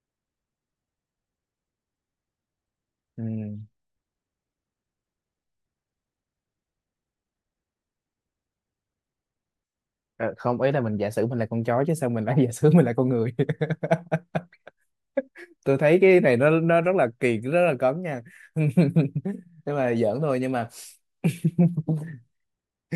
Ừ. Ờ, không ý là mình giả sử mình là con chó chứ sao mình lại giả sử mình là con người tôi thấy cái này nó nó rất là kỳ rất là cấn nha nhưng mà giỡn thôi nhưng mà